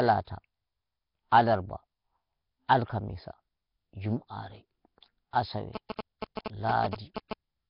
Talata, alarba, alkamisa, jum'are, asawe, laadi.